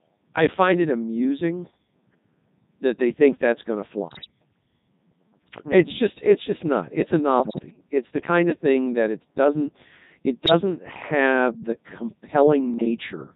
I find it amusing that they think that's going to fly. Mm-hmm. It's just it's just not. It's a novelty. It's the kind of thing that it doesn't it doesn't have the compelling nature